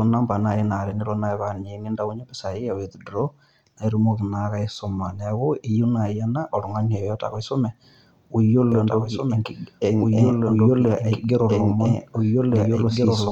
number naai naa te nindaunye pesaai aiwithraw naitumoki taa aisoma. Neaku iyeu naai ena oltungani oaata enkisuma, oiyolo aigero lomon, neiyolo sii aisoma.